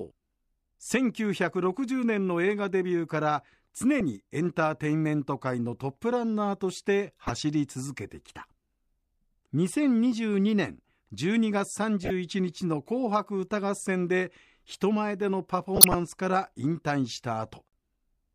三1960年の映画デビューから常にエンターテインメント界のトップランナーとして走り続けてきた2022年12月31日の「紅白歌合戦」で人前でのパフォーマンスから引退した後